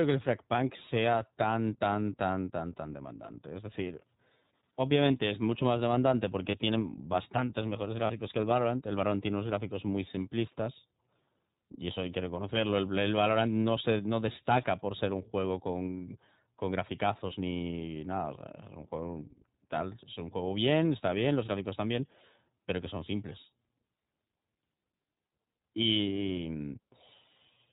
que el Frag Punk sea tan, tan, tan, tan, tan demandante. Es decir, Obviamente es mucho más demandante porque tienen bastantes mejores gráficos que el Valorant. El Valorant tiene unos gráficos muy simplistas y eso hay que reconocerlo. El, el Valorant no se, no destaca por ser un juego con, con graficazos ni nada. o sea, es un juego tal, es un juego bien, está bien, los gráficos están bien, pero que son simples. Y,